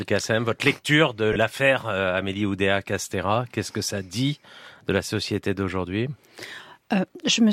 Vallaud-Belkacem, votre lecture de l'affaire euh, Amélie Oudéa-Castera, qu'est-ce que ça dit de la société d'aujourd'hui euh, je me